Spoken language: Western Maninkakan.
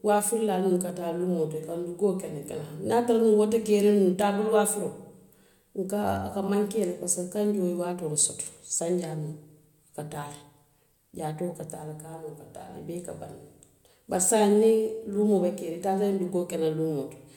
waafirilaalu minnu ka taa luumoo to, i ka ndukoo ke naŋ niŋ a ye a tara nuŋ wo te keeriŋ taabulu waafiroo n ka a ka mankee le pasiko kanjoo ye waatoo le soto, sanjaanoo i ka taa le, jaatoo ka taa le, kaanoo ka taa le i bee ka baŋ ne bari saayiŋ niŋ luumoo be keeriŋ, i taata i ye ndukoo ke naŋ luumoo to,